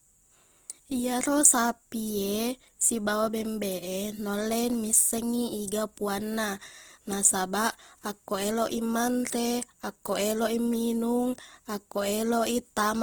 Iyaro sapi e sibawa bembeq e naulle missengngi iga puanna nasabaq akko eloq i manre akko eloq i minung akko eloq i tamaq